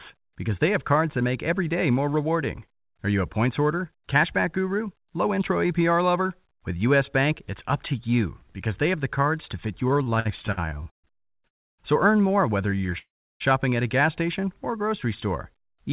because they have cards that make every day more rewarding. Are you a points order, cashback guru, low intro APR lover? With U.S. Bank, it's up to you because they have the cards to fit your lifestyle. So earn more whether you're shopping at a gas station or grocery store